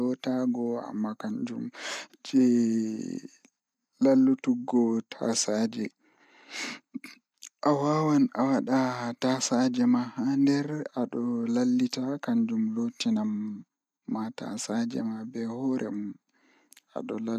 ngal ngal. Aƴɓo hoore ngal